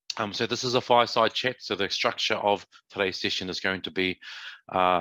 um, so this is a fireside chat. So the structure of today's session is going to be uh,